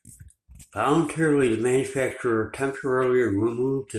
Voluntarily, the manufacturer temporarily removed the